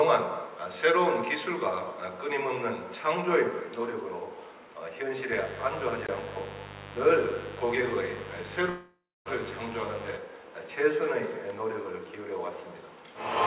그동안 새로운 기술과 끊임없는 창조의 노력으로 어, 현실에 안주하지 않고 늘 고객의 새로운 가치를 창조하는 데 최선의 노력을 기울여 왔습니다.